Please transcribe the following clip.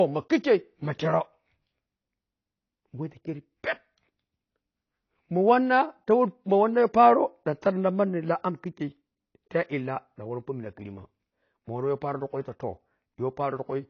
ma khikhe ma kherho wahtikherhi pep-ma wanna ta wah ma wann perho ďan sadhi manni wah ta la’am khikhu ta illah dan wari jomina khinma ma woro parho ti khui ta to yho parhi tikhui